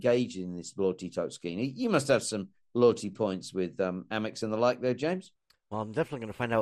engaged in this loyalty type scheme. You must have some loyalty points with um, Amex and the like, there, James. Well, I'm definitely going to find out